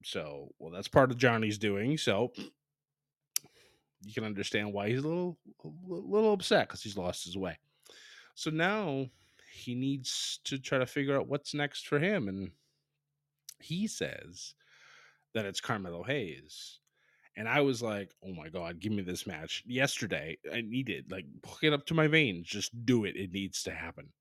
So, well, that's part of Johnny's doing. So, you can understand why he's a little, a little upset because he's lost his way. So now he needs to try to figure out what's next for him, and he says that it's Carmelo Hayes. And I was like, oh my God, give me this match. Yesterday, I needed, like, hook it up to my veins. Just do it. It needs to happen.